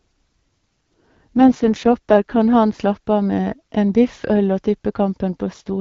Mens hun shopper, kan han slappe av med en biff, øl og tippekampen på